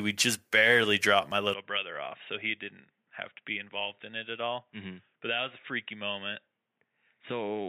we just barely dropped my little brother off, so he didn't have to be involved in it at all. Mm-hmm. But that was a freaky moment. So,